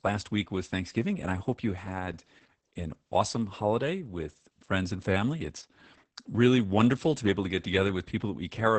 last week was Thanksgiving, and I hope you had an awesome holiday with friends and family. It's really wonderful to be able to get together with people that we care